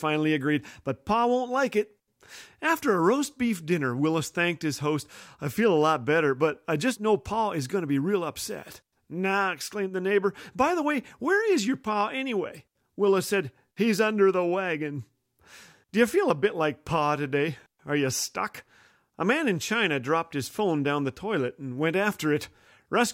finally agreed, but Pa won't like it. After a roast beef dinner, Willis thanked his host. I feel a lot better, but I just know Pa is going to be real upset. Nah, exclaimed the neighbor. By the way, where is your Pa anyway? Willis said, He's under the wagon. Do you feel a bit like Pa today? Are you stuck? A man in China dropped his phone down the toilet and went after it. Rescue